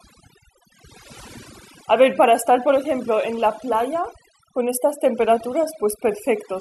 A ver, para estar, por ejemplo, en la playa con estas temperaturas, pues perfecto,